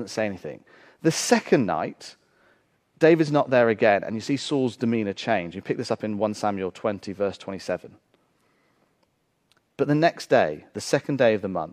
say anything. The second night, David's not there again, and you see Saul's demeanor change. You pick this up in 1 Samuel 20, verse 27. But the next day, the second day of the month,